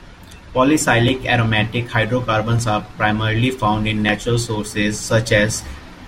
Polycyclic aromatic hydrocarbons are primarily found in natural sources such as